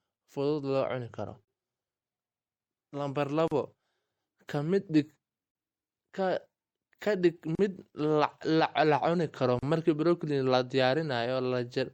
fudud loo cuni karo. Ka dhig mid la cuni karo: Marka brokolli la diyaariyo,